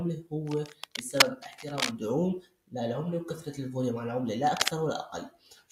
هو بسبب احترام الدعوم للعملة وكثرة الفوليوم على العملة لا أكثر ولا أقل